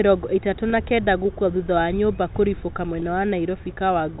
mĩrongo ĩtatũ na kenda gũkua thutha wa nyũmba kũrifũka mwena wa Nairobi kawangware